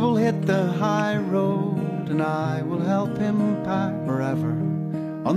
will hit the high road and I will help him pack. forever on